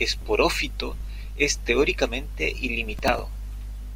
esporófito es teóricamente ilimitado.